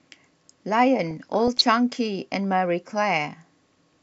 Lion Old Chang Kee and Marie Claire